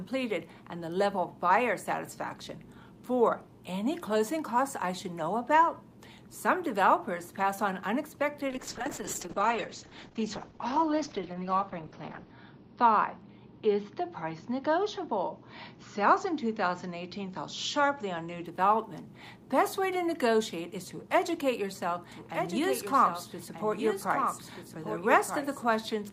completed and the level of buyer satisfaction. Four, any closing costs I should know about? Some developers pass on unexpected expenses to buyers. These are all listed in the offering plan. Five, is the price negotiable? Sales in 2018 fell sharply on new development. Best way to negotiate is to educate yourself and use comps to support your price. For the rest of the questions,